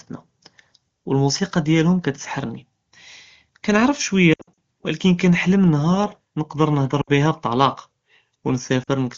ו למוסִיקָא דיאלְהוּם כִּיתְסְחַרְנִי, כּנְעְרְף שׁוִויא ולכִּין כנְחְלֶם נהאר נקְדַר נְהְדַר בִּיהָא בְּטְלָאקָה ו נְסָאפֶר